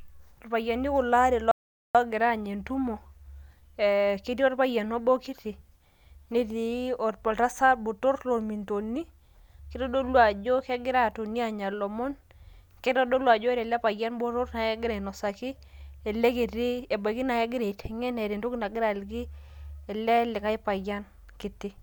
Irpayiani kulo aare oogira aanya entumo eee ketii orpayian obo kiti netii oltasat obo botor loolmiintoni neitodolu ajo kegira aanya ilomon keitodolu ajo ore ele payian botor naa kegira ainosaki ele kiti ebaiki naa kegira aiteng'en eeta entoki nagira aliki ele lekae payian kiti.